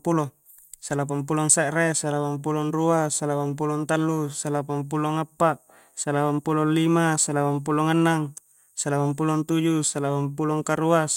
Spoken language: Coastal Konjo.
pulo salapang pulo se're, salapang pulo rua, salapang pulo tallu, salapang pulo appa, salapang pulo lima, salapang pulo annang salapang pulo tuju salapang pulo karua,